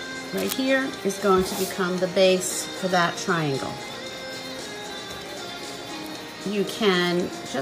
right here is going to become the base for that triangle. You can